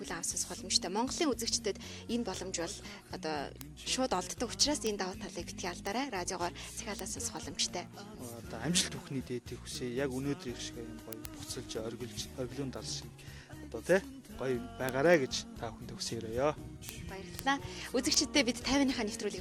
хүлээн авсан боломжтой. Монголын үзэгчдэд энэ боломж бол одоо шууд олддог учраас энэ давуу талыг битгий алдаарай. Радиогоор цахиалаа сонсох боломжтой. Одоо амжилт бүхний дээдийг хүсье. Яг өнөөдрийн шиг юм гоё буцалж оргилж оргилуун дал шиг одоо тийм гоё байгаарэ гэж та бүхэнд хүсээрээ. Баярлалаа. Үзэгчдэд бид 50-ныхаа нэвтрүүлгийг